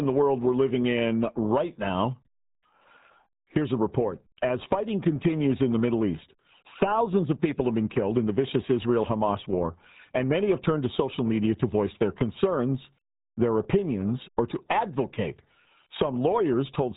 in the world we're living in right now, Here's a report. As fighting continues in the Middle East, thousands of people have been killed in the vicious Israel Hamas war, and many have turned to social media to voice their concerns, their opinions, or to advocate. Some lawyers told